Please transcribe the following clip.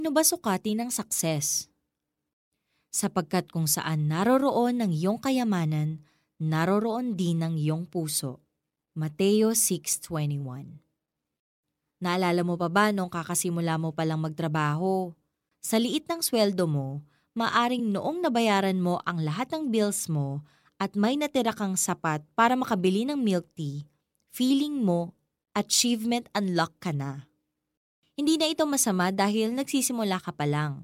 ba sukati ng success? Sapagkat kung saan naroroon ang iyong kayamanan, naroroon din ang iyong puso. Mateo 6.21 Naalala mo pa ba nung kakasimula mo palang magtrabaho? Sa liit ng sweldo mo, maaring noong nabayaran mo ang lahat ng bills mo at may natira kang sapat para makabili ng milk tea, feeling mo, achievement unlock ka na. Hindi na ito masama dahil nagsisimula ka pa lang.